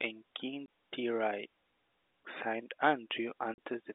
en Kintyre, Saint Andrew antes de